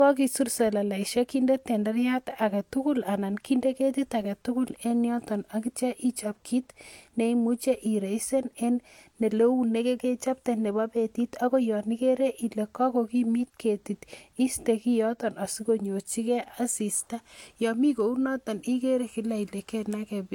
yekokisur seleleishek kindet tenderiat aketukul anan kinde keti aketukul en yoton ak ityo ichop kit neimuche ireisen en eleu nekekechopte nebo betit akoi yon ikere ile kokokimit ketit iste kioto sikonyorchi gee asista yon mii kou noto iker kila ile kenake